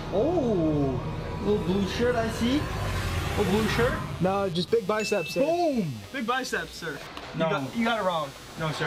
Oh, little blue shirt I see. A blue shirt? No, just big biceps, sir. Boom! Big biceps, sir. No. You got, you got it wrong. No, sir.